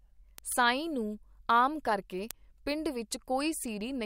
ਸਾਈਂ ਨੂੰ ਆਮ ਕਰਕੇ ਪਿੰਡ ਵਿੱਚ ਕੋਈ ਸੀਰੀ